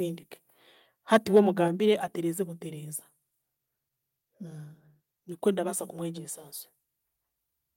musindike. Hati we mugambire atereeza butereeza. Nikwe ndabaasa kumwegyesa nsyo.